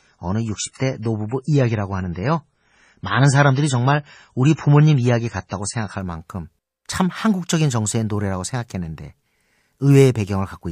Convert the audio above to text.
어느 60대 노부부 이야기라고 하는데요. 많은 사람들이 정말 우리 부모님 이야기 같다고 생각할 만큼 참 한국적인 정서의 노래라고 생각했는데 의외의 배경을 갖고